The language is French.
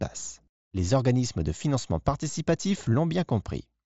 passe. Les organismes de financement participatif l'ont bien compris.